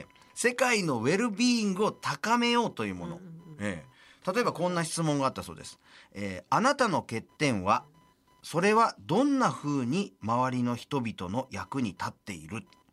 世界のウェルビーイングを高めようというもの。えー、例えばこんな質問があったそうです。えー、あなたの欠点は、それはどんな風に周りの人々の役に立っている